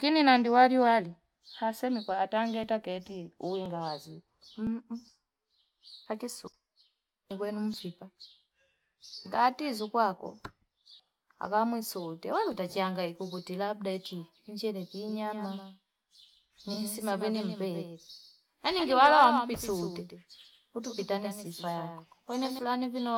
Lakini nandi wali wali hasemi kwa atangeta keti uwingaazi mmm! patisu igwenu mfipa ngatizokwako agamwisoote utachia angaike kuti labda eti nche nikuinyama ni nsima ve mpe yaningewala nampi suuti utupitane sifaa yako pene fulani vine wa